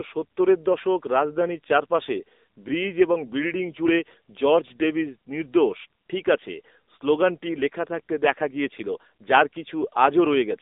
সত্তরের দশক রাজধানীর চারপাশে ব্রিজ এবং বিল্ডিং জুড়ে "জর্জ ডেভিস নির্দোষ, ঠিক আছে" স্লোগানটি লেখা থাকতে দেখা গিয়েছিল, যার কিছু আজও রয়ে